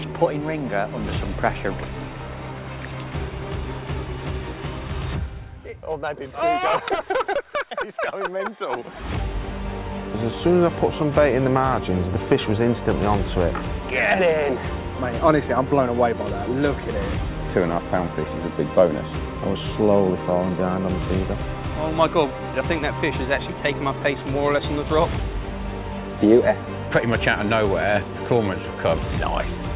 putting Ringer under some pressure. Oh, that'd be he's going mental because as soon as I put some bait in the margins, the fish was instantly onto it. Get in! Mate, honestly, I'm blown away by that. Look at it. Two and a half pound fish is a big bonus. I was slowly falling behind on the feeder. Oh my God, I think that fish has actually taken my paste more or less on the drop. Beauty. Pretty much out of nowhere, performance have come. Nice.